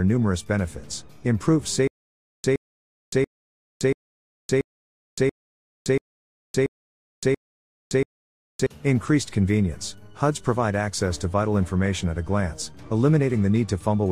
numerous benefits. Improved safety. Increased convenience. HUDs provide access to vital information at a glance, eliminating the need to fumble